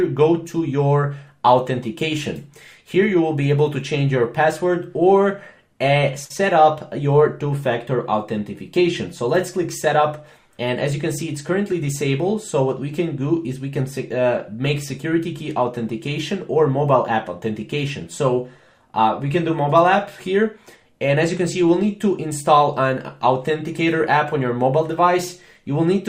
go to your authentication. Here you will be able to change your password or uh, set up your two-factor authentication. So let's click setup and as you can see, it's currently disabled. So what we can do is we can uh, make security key authentication or mobile app authentication. So uh, we can do mobile app here. And as you can see, you will need to install an authenticator app on your mobile device. You will need to